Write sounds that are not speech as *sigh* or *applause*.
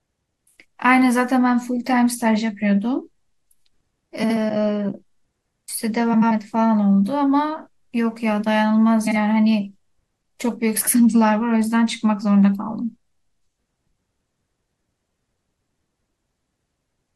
Aynen zaten ben full time staj yapıyordum. Ee, işte devam et falan oldu ama yok ya dayanılmaz yani hani çok büyük *laughs* sıkıntılar var o yüzden çıkmak zorunda kaldım.